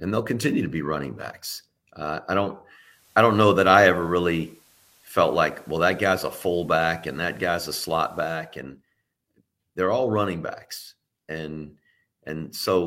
and they'll continue to be running backs. Uh, I don't, I don't know that I ever really felt like, well, that guy's a fullback and that guy's a slot back, and they're all running backs, and and so